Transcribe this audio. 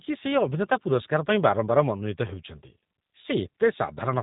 ସେହି ଅଭିନେତା ପୁରସ୍କାର ପାଇଁ ବାରମ୍ବାର ମନୋନୀତ ହେଉଛନ୍ତି। ସେ ଏତେ ସାଧାରଣ